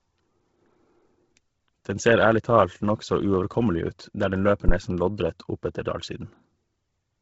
Den ser ærlig talt nokså uoverkommelig ut, der den løper nesten loddrett oppetter dalsiden.